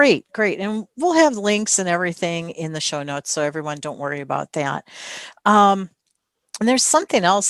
Great, great. And we'll have links and everything in the show notes. So everyone, don't worry about that. Um, and there's something else